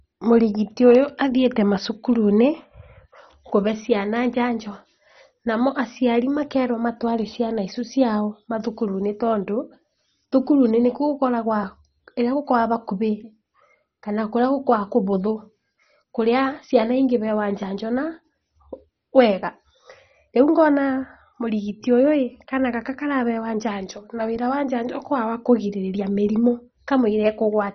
Mũrigiti ũyũ athiĩte macukuru-inĩ, kũhe ciana njanjo. Namo aciari makerwo matware ciana icio ciao mathukuru nĩ tondũ, thukuru nĩkuo gũkoragwo hakuhĩ, kana nĩkuo gũkoragwo kũhũthũ, kũrĩa ciana ĩ ngĩheo njanjo na wega. Rĩu ngona mũrigiti ũyu, kana gaka karaheywo njanjo, na wĩra wa njanjo nĩ kũgirĩrĩria mũrimũ ka mũira ĩ